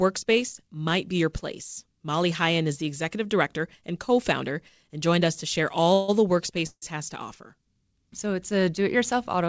Workspace might be your place. Molly Heyen is the executive director and co founder and joined us to share all the Workspace has to offer. So it's a do it yourself auto